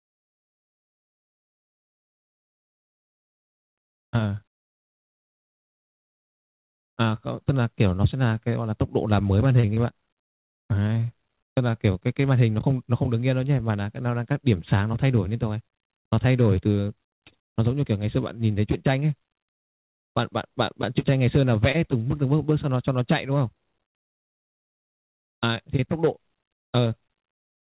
À à có- tức là kiểu nó sẽ là cái gọi là tốc độ làm mới màn hình ấy bạn. Đấy. Tức là kiểu cái cái màn hình nó không nó không đứng yên đâu nhé mà là nó là các điểm sáng nó thay đổi liên tục ấy. Nó thay đổi từ nó giống như kiểu ngày xưa bạn nhìn thấy truyện tranh ấy bạn bạn bạn bạn truyện tranh ngày xưa là vẽ từng bước từng bước bước cho nó cho nó chạy đúng không à, thì tốc độ ờ,